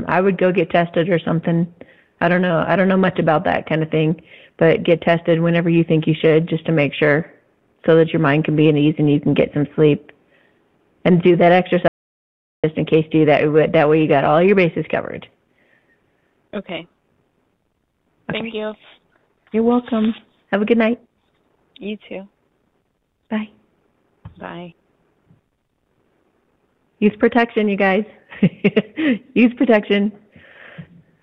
I would go get tested or something. I don't know. I don't know much about that kind of thing, but get tested whenever you think you should just to make sure so that your mind can be at ease and you can get some sleep. And do that exercise just in case you do that. That way, you got all your bases covered. Okay. okay. Thank you. You're welcome. Have a good night. You too. Bye. Bye. Use protection, you guys. Use protection.